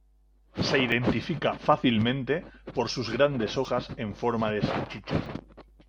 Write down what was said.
Se identifica fácilmente por sus grandes hojas en forma de salchicha.